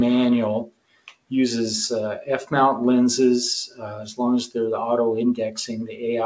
manual. Uses uh, F-mount lenses, uh, as long as they're the auto-indexing, the